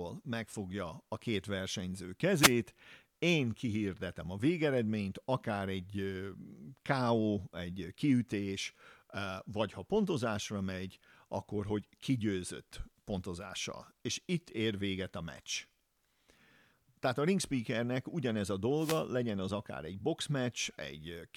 megfogja a két versenyző kezét, én kihirdetem a végeredményt, akár egy KO, egy kiütés, vagy ha pontozásra megy, akkor, hogy kigyőzött pontozással. És itt ér véget a meccs. Tehát a ringspeakernek ugyanez a dolga, legyen az akár egy box match, egy